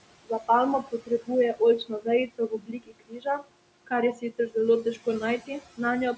Za palmo potrebuje oljčno vejico v obliki križa, kar je sicer zelo težko najti, nanjo